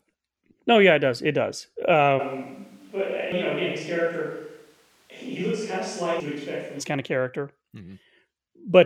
no, yeah, it does. It does. Um, but eh, you know, again, his character he, looks kind of slight, would expect from this kind of character. Mm-hmm. But